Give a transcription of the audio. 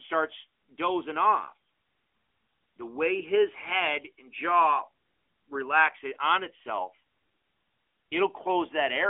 starts dozing off, the way his head and jaw relax it on itself, it'll close that